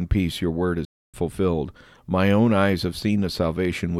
in peace. Your word has fulfilled. My own eyes have seen the salvation